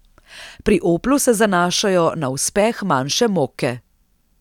Pri Oplu se zanašajo na uspeh manjše mokke.